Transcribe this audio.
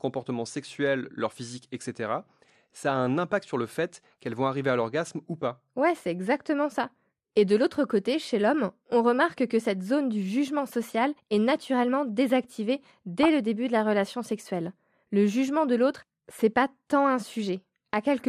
comportement sexuel, leur physique, etc., ça a un impact sur le fait qu'elles vont arriver à l'orgasme ou pas. Ouais, c'est exactement ça. Et de l'autre côté, chez l'homme, on remarque que cette zone du jugement social est naturellement désactivée dès le début de la relation sexuelle. Le jugement de l'autre, c'est pas tant un sujet. À quelques